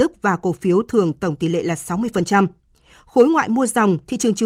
tức và cổ phiếu thường tổng tỷ lệ là 60%. Khối ngoại mua dòng, thị trường chứng